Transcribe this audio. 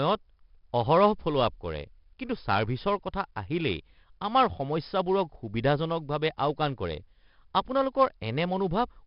সময়ত অহৰহ follow up কৰে কিন্তু ছাৰ্ভিছৰ কথা আহিলেই আমাৰ সমস্যাবোৰক সুবিধাজনকভাৱে আওকাণ কৰে, আপোনালোকৰ এনে মনোভাৱ